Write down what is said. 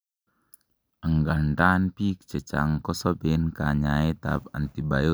angandan, biik chechang kosoben kanyaet ab antibiotic